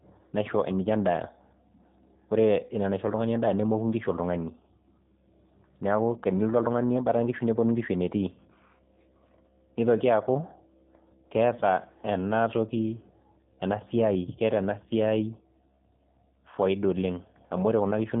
naisho ninye edaa. ore Ina naisho oltungani edaa, nemoki nkishu oltungani, neeku tenelotu oltungani ebata nkishu, nepuonu nkishu enetii. nitoki aaku keeta ena toki ena siai faida oleng. amu ore Kuna kishu